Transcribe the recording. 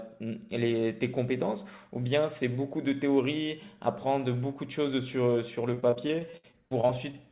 les, tes compétences, ou bien c'est beaucoup de théorie, apprendre beaucoup de choses sur, sur le papier pour ensuite